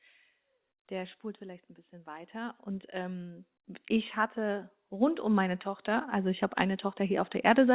der spult vielleicht ein bisschen weiter. Und ähm, ich hatte rund um meine Tochter, also ich habe eine Tochter hier auf der Erde,